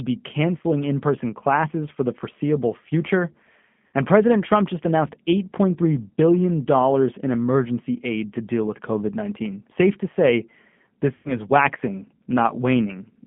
be canceling in person classes for the foreseeable future. And President Trump just announced $8.3 billion in emergency aid to deal with COVID 19. Safe to say, this is waxing, not waning